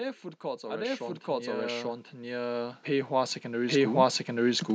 are there food courts or restaurants near Pei Hwa Secondary School